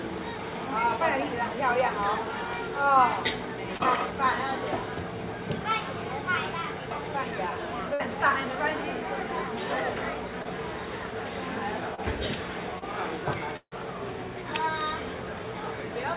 漂亮哦，哦，饭，饭也饭大没关系。